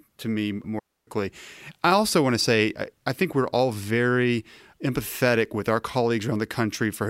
to me more quickly. I also want to say, I, I think we're all very empathetic with our colleagues around the country for